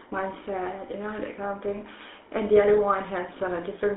mindset you know that kind of thing and the other one has a different